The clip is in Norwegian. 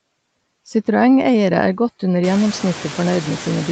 Citroën-eiere er godt under gjennomsnittet fornøyd med sine